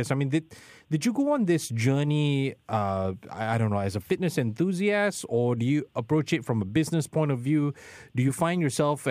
I mean, did, did you go on this journey, uh, I, I, don't know, as a fitness enthusiast, or do you approach it from a business point of view? Do you find yourself,